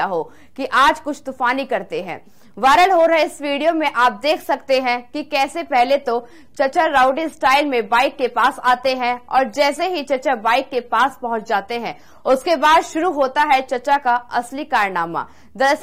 हो कि आज कुछ तूफानी करते हैं वायरल हो रहे इस वीडियो में आप देख सकते हैं कि कैसे पहले तो चचा राउडी स्टाइल में बाइक के पास आते हैं और जैसे ही चचा बाइक के पास पहुंच जाते हैं उसके बाद शुरू होता है चचा का असली कारनामा दरअसल